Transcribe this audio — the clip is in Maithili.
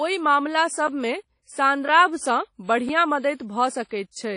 ओहि मामलासभमे सान्द्राभसँ बढ़िया मदति भऽ सकैत छै।